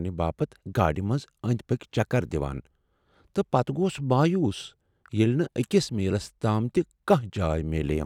باپت گاڑِ منٛز انٛدۍ پکۍ چکر دوان تہٕ پتہ گوس مایوس ییٚلہ نہٕ أکس میلس تام تہ کانٛہہ جاے میلے